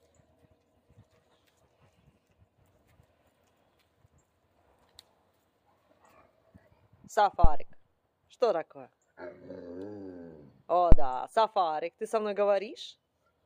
Сафарик. Что такое? О, да, Сафарик, ты со мной говоришь?